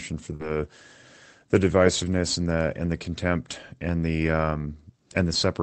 for the the divisiveness and the and the contempt and the um and the